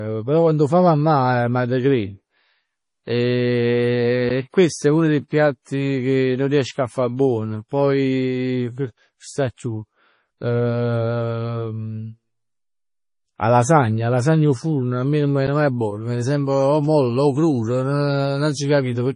però quann 'o fa mammà m'arrecrej. E questo è uno dei piatti che nun riesc a fa buon, poi che c' sta chiù? 'A lasagna, 'a lasagna 'o furn a me nun m' vene mai bona, mi vene semp o molla o crura, nun aggio capit